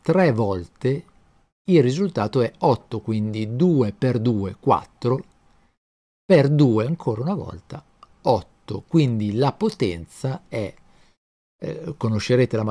3 volte, il risultato è 8, quindi 2 per 2 4, per 2 ancora una volta 8, quindi la potenza è, eh, conoscerete la